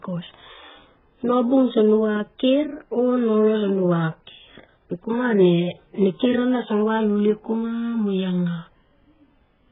bikos nobung so nuva ker o nolo so nuva ker ikuma ne ker ana song gua lulie kuma mui anga